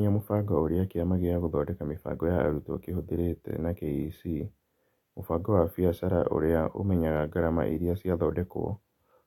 mũbango ũrĩa Kĩama gĩa gũthondeka mĩbango ya arutwo kĩhũthĩrĩte na KEC, mũbango wa biacara ũrĩa ũmenyaga ngarama iria ciathondekwo,